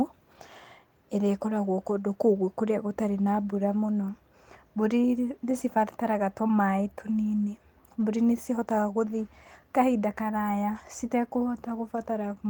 ĩrĩa ĩkoragũo kũndũ kũu gũtarĩ na mbura mũno. Mbũri nĩ cibataraga tũmaaĩ tũnini. Mbũri nĩ cihotaga gũthii kahinda karaya citekũhota gũbatara